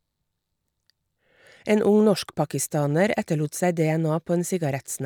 En ung norsk-pakistaner etterlot seg DNA på en sigarettsneip.